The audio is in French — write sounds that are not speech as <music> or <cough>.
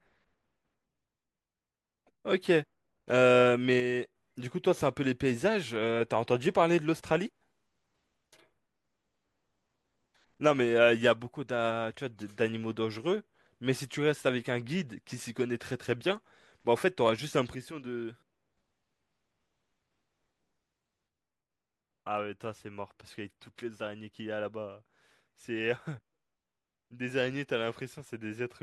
Ok. Euh, mais du coup, toi, c'est un peu les paysages. Euh, t'as entendu parler de l'Australie? Non, mais euh, il y a beaucoup d'a- tu vois, d- d'animaux dangereux. Mais si tu restes avec un guide qui s'y connaît très très bien, bah en fait, t'auras juste l'impression de... Ah ouais, toi, c'est mort, parce qu'avec toutes les araignées qu'il y a là-bas, c'est... <laughs> Des araignées, t'as l'impression c'est des êtres